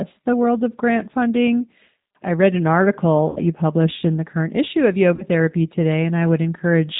the world of grant funding. I read an article you published in the current issue of Yoga Therapy Today, and I would encourage